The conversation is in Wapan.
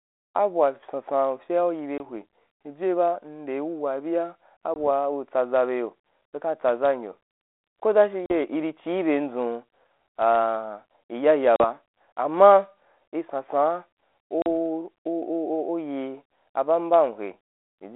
a bua sam san a fyea u yibe hwe jijie ba mde wuwa bia ku tsaʒa be yo ku ta tsa ʒam yo ko dashike iri chi beyndʒu aa ya ya ba, ama i sansan u yi ba mban hwe